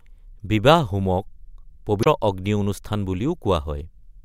বিৱাহ-হোমক ‘পবিত্ৰ অগ্নি অনুষ্ঠান’ বুলিও কোৱা হয়।